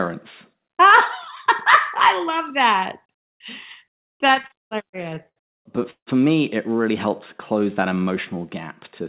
parents I love that. That's hilarious. But for me, it really helps close that emotional gap to